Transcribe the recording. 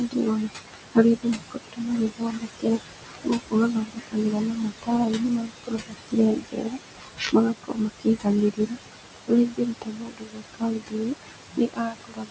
ndĩrona harĩa andũ makoretwo magĩthondekera gũkũ mathondekagĩra na mataĩri magakorwo makĩrengerera, magakorwo makĩiganĩrĩra, ũrĩa ingĩruta mũndũ gwĩka ũndũ ũyũ, nĩ agakorwo